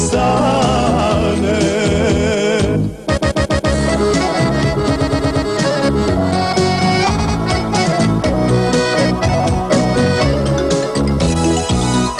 stane.